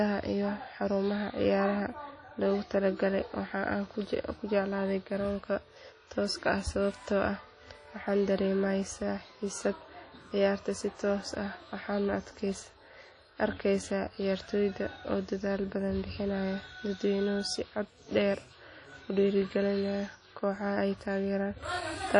iyo xarumaha ciyaaraha loogu talagalay waxa aan ugu jecelahay garoonka tooska ah sababtoo ah waxaa dareemaysaa xiisadda ciyaarta si toos ah waxaadna arkeysaa ciyaartoyda oo dadaal badan bixinaya dadweynuhuna si cod dheer u dhiirrigelinaya kooxaha ay taageeraan